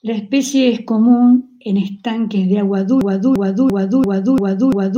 La especie es común en estanques de agua dulce, estáticos,